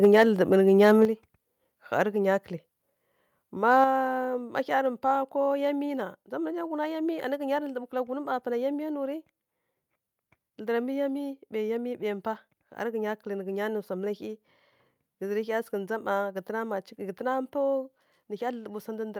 ghǝnya nǝ gha pal ghǝnya miyi fa ghǝnya kǝlǝ. Má má hya rǝ mpá ko yá miyi na, ndza ɓǝnazha nǝ ghuna yá miyi, anǝ ghǝnya dlǝdlǝɓǝ kǝla ghun mma pana yá miya nǝw rǝ? Dlǝra mǝ yá miyi, ɓai yá miyi ɓai mpá. Ƙha rǝ ghǝnya kǝlǝ nǝ ghǝnya nǝ swa mǝla hyi. Ghǝzǝ rǝ hya sǝghǝ ndza mma ghǝtǝna mpáw, nǝ hya dlǝdlǝɓǝ swa ndǝndǝra